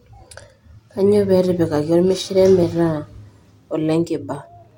kanyio peyie etipikaki elmishire metaa olenkiba.